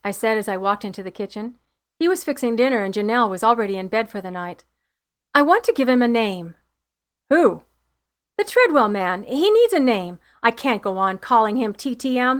I said as I walked into the kitchen. He was fixing dinner and Janelle was already in bed for the night. I want to give him a name. Who? The Treadwell man, he needs a name. I can't go on calling him TTM.